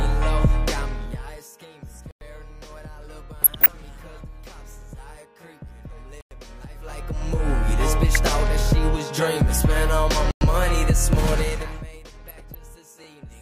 got me eyes scheming. this evening